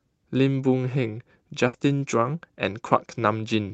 Lim Boon Heng Justin Zhuang and Kuak Nam Jin